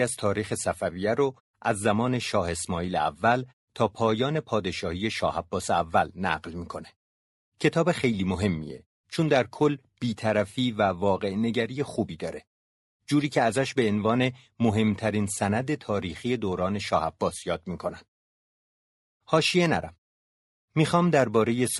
از تاریخ صفویه رو از زمان شاه اسماعیل اول تا پایان پادشاهی شاه عباس اول نقل میکنه کتاب خیلی مهمیه چون در کل بیطرفی و واقع نگری خوبی داره جوری که ازش به عنوان مهمترین سند تاریخی دوران شاه عباس یاد میکنن هاشیه نرم میخوام درباره